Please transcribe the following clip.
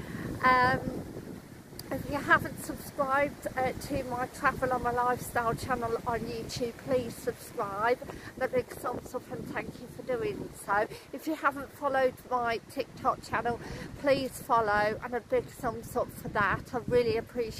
Um, if you haven't subscribed uh, to my travel and my lifestyle channel on YouTube, please subscribe. a big thumbs up and thank you for doing so. If you haven't followed my TikTok channel, please follow and a big thumbs up for that. I really appreciate